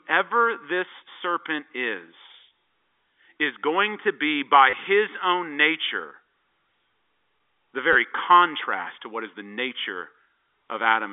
Whoever this serpent is, is going to be by his own nature the very contrast to what is the nature of Adam